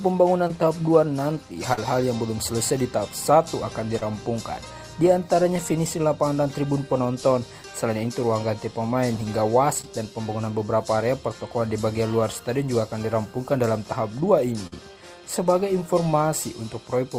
pembangunan tahap 2 nanti, hal-hal yang belum selesai di tahap 1 akan dirampungkan. Di antaranya finisi lapangan dan tribun penonton, selain itu ruang ganti pemain hingga wasit dan pembangunan beberapa area pertokohan di bagian luar stadion juga akan dirampungkan dalam tahap 2 ini. Sebagai informasi untuk proyek